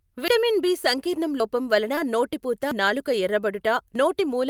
vitamin B సంకీర్ణం లోపం వలన నోటిపూత నాలుక ఎర్ర బడుట నోటి